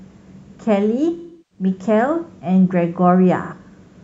Callie Mikel and Gregoria